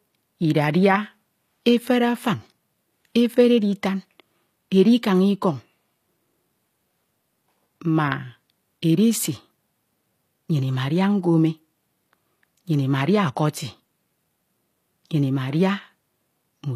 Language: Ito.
idadia efere afañ, efere editan, edikañ ikoñ, ma edesi nnyin idadia nko mi, nnyin imadia ọkọti, nnyin imadia mine